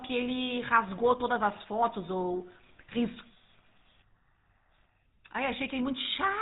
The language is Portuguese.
que ele rasgou todas as fotos ou riscou. Ai, achei que ele muito chato,